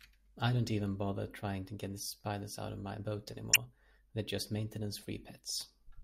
I don't even bother trying to get spiders out of my boat anymore, they're just maintenance-free pets.